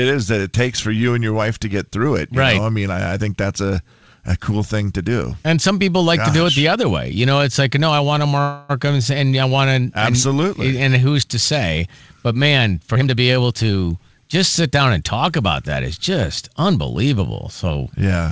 is that it takes for you and your wife to get through it. right. Know? I mean, I, I think that's a a cool thing to do. And some people like Gosh. to do it the other way. You know, it's like, no, I want to mark him and I want to. Absolutely. And, and, who's to say? But man, for him to be able to just sit down and talk about that is just unbelievable. So yeah,